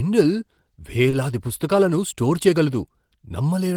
Kindle వేలాది పుస్తకాలను store చేయగలదు. నమ్మలేనట్టుంది!